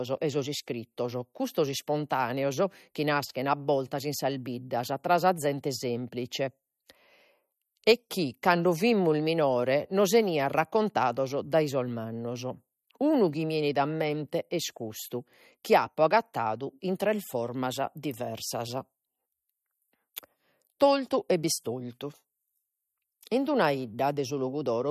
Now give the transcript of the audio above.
e sos iscrittos, cussos ispontaneos, chi naschen a boltas in sas biddas tra sa zente semplice, e chi cando fimus minore nos 'enian raccontados dai sos mannos. Unu chi mi 'enit a mente est custu, chi apo agattadu in tre formas diversas, tortu e bistortu. In una 'idda de su Logudoro,